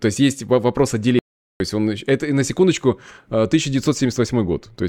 То есть есть вопрос отделения. есть он, это на секундочку 1978 э, год. То